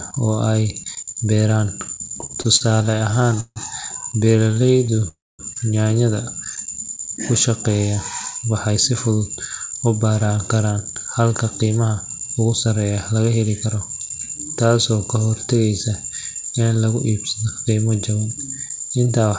oo ay beeraan. Tusaale ahaan, beeraleyda yaanyada ku shaqeeya waxay si fudud u baran karaan halka qiimaha ugu sarreeya laga heli karo, taasoo ka hortagaysa in lagu iibsado qiimo jaban. Intaa